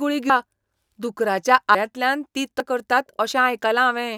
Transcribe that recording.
गुळी दुकराच्या आंतकड्यांतल्यान ती करतात अशें आयकलां हांवें.